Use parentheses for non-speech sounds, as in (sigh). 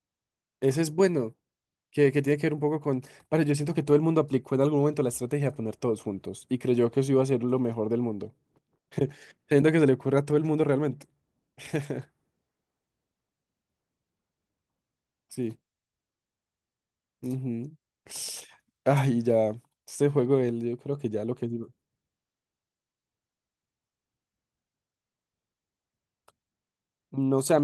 Ese es bueno, que, que tiene que ver un poco con... Vale, yo siento que todo el mundo aplicó en algún momento la estrategia de poner todos juntos y creyó que eso iba a ser lo mejor del mundo. (laughs) Siento que se le ocurre a todo el mundo realmente. (laughs) Sí. Ujú. Ay, ya, este juego, él, yo creo que ya lo que... No sé, a